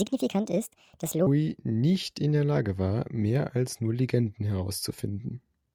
Signifikant ist, dass Lowie nicht in der Lage war, mehr als nur Legenden herauszufinden.